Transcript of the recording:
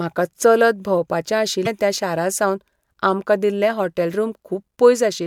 म्हाका चलत भोंवपाचें आशिल्लें त्या शारासावन आमकां दिल्ले हॉटेल रूम खूब पयस